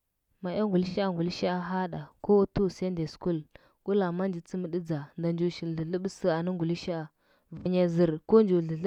ma za ngulishaa ngulishaa hahɗa ko to sunday school ko laa ma nji tsɚmɗɚ dza njo shil dlɚdlɚb sɚnɚ ngulishaa, vanya zɚr go njo dlɚdlɚba